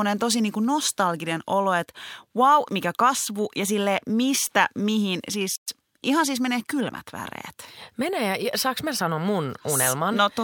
tosi niin kuin nostalginen olo, että wow, mikä kasvu ja sille mistä, mihin, siis Ihan siis menee kylmät väreet. Menee. Ja saanko mä sanoa mun unelman? No